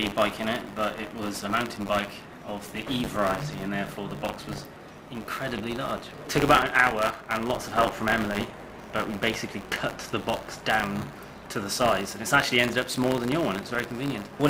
bike in it, but it was a mountain bike of the E variety and therefore the box was incredibly large. It took about an hour and lots of help from Emily, but we basically cut the box down to the size and it's actually ended up smaller than your one. It's very convenient. What